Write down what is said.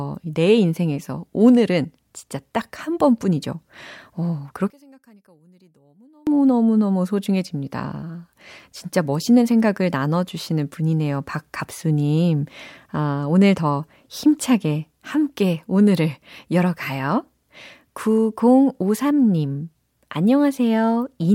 내 인생에서 오늘은 진짜 딱 한 번뿐이죠. 오, 어, 그렇게 생각하니까 오늘이 너무너무너무너무 소중해집니다. 진짜 멋있는 생각을 나눠주시는 분이네요. 박갑수님. 아, 오늘 더 힘차게 함께 오늘을 열어가요. 9053님. 안녕하세요.